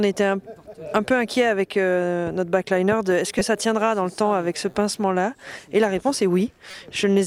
était un, peu inquiet avec euh, notre backliner de est-ce que ça tiendra dans le temps avec ce pincement là Et la réponse est oui. Je ne les